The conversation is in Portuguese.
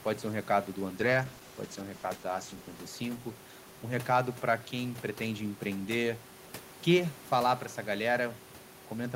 pode ser um recado do André, pode ser um recado da A55, um recado para quem pretende empreender. O que falar para essa galera? Comenta